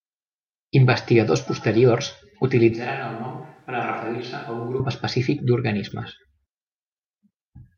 Investigadors posteriors utilitzaren el nom per a referir-se a un grup específic d'organismes.